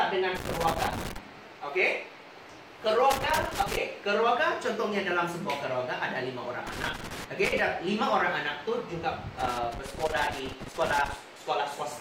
dengan keluarga? Okey. Keluarga, okey. Keluarga contohnya dalam sebuah keluarga ada lima orang anak. Okey, dan lima orang anak tu juga uh, bersekolah di sekolah sekolah swasta.